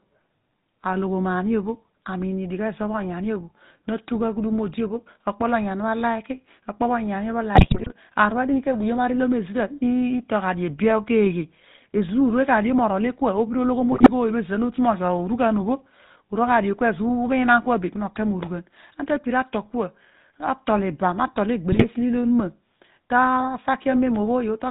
aloghom ani bho amiin oa:gh ezo bho ogyan: bho natugh aghudun od: bho okpo onyani bho ak:k: okpo onyani bho olile: dio rov obho adighi leebuyom arilom eziri itol gha oli o obia keghe ozira urue gha dio morol ekua ibhira olo odigh ooy ezira natu moghi otughan obho, urol gladio kua, elobho umiinan kua be nonoke morughan ana tepira atol kua atol ibam etol egbeeny esi, tasaki amen obho odi